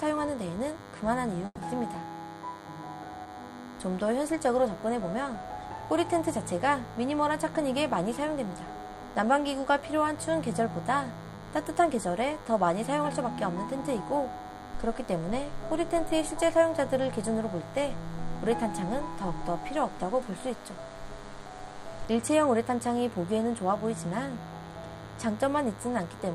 사용하는 데에는 그만한 이유가 있습니다. 좀 더 현실적으로 접근해보면 꼬리 텐트 자체가 미니멀한 차크닉에 많이 사용됩니다. 난방기구가 필요한 추운 계절보다 따뜻한 계절에 더 많이 사용할 수밖에 없는 텐트이고 그렇기 때문에 호리 텐트의 실제 사용자들을 기준으로 볼 때 우레탄 창은 더욱더 필요 없다고 볼 수 있죠. 일체형 우레탄 창이 보기에는 좋아 보이지만 장점만 있지는 않기